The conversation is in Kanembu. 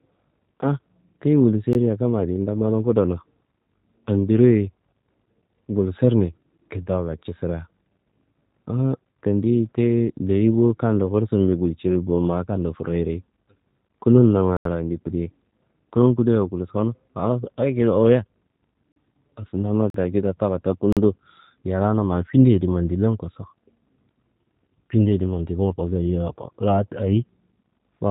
a tiyi ngulsereia kammadi da mano kudona andiro gulserne kintawu gacu sirea an tendiyi ti leyi bo, kando gursundo gulciri bo. Ma kando furayiri kunun nangaro andiyi kudei, kunun kudoiwa gulson, a akediwa wuyiye sineman dakido taba takundo, yallana ma finde yedi madillen kosowo, finde yedi mandillen yowo ko la ayi?